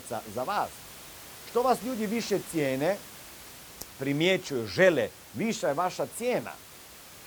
za vas. Što vas ljudi više cijene, primjećuju, žele, viša je vaša cijena.